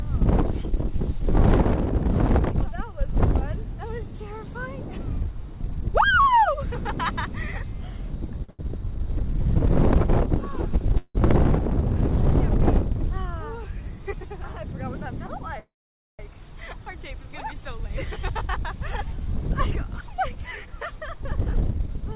I know. that was fun. That was terrifying. Ah. Ah. I forgot what that felt like. Our tape is gonna be so late.